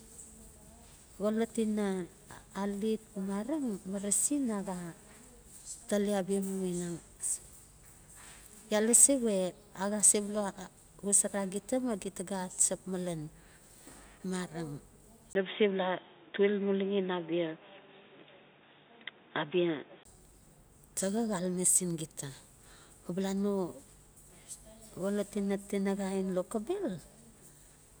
xolot ina alet. Mareng marasin a xa tali abia mamainang. Ya lasi we axa sebula xosora gita ma gita xa chap malen marang na ba sebula tuel mulaxen abia abia chaxa xalame sin gita. Bala no xolot ina tinaxa in lokobel